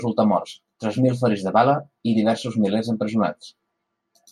resultar morts, tres mil ferits de bala, i diversos milers empresonats.